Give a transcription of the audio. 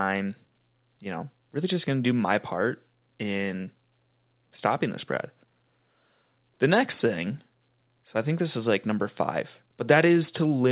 time, you know, really just going to do my part in stopping the spread. The next thing, so I think this is like number 5, but that is to